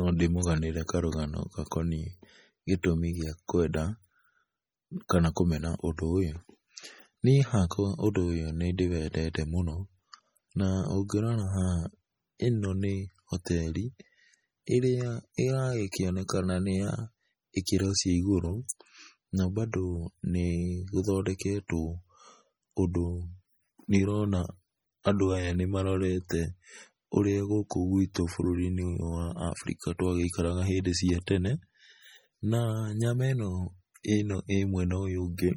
ndĩmũganĩre karũgano gakoniĩ gĩtũmĩ gĩa kwenda kana kũmena ũndũ ũyũ nĩe hakwa ũndũ ũyũ nĩ ndĩwendete mũno na ũgĩrora haha, ĩno nĩ hoterĩ ĩrĩa ĩrakĩonekana nĩ ya ĩkĩro cia igũrũ na bado nĩ gũthondeketwo ũndũ nĩũrona andũ aya nĩmarorete ũrĩa gũkũ gwĩtũ bũrũri inĩ wa Africa ũrĩa twaikaraga hĩndĩ cia tene, na nyama ino ĩno ĩ mwena ũyũ ũngĩ